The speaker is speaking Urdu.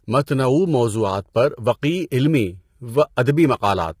متنوع موضوعات پر وقیع علمی و ادبی مقالات